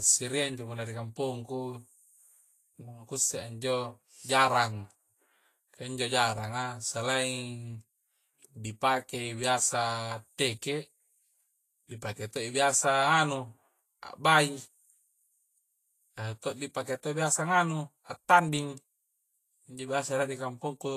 lassiria intu punna ri kampongku na ku isse injo, jarang. kah injo jarangan selain dipakai biasa te'ke, di biasa to di pake anu a'bai. to' dipakai to biasa nganu tanding. injo biasa re' ri kampongku